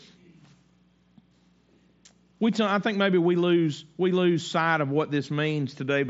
We t- I think maybe we lose we lose sight of what this means today